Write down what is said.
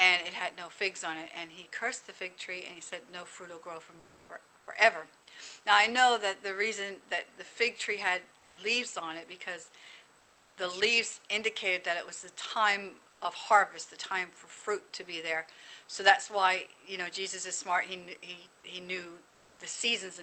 and it had no figs on it. And he cursed the fig tree and he said, No fruit will grow from you for, forever. Now I know that the reason that the fig tree had leaves on it because the leaves indicated that it was the time of harvest, the time for fruit to be there. So that's why you know Jesus is smart. He he he knew the seasons and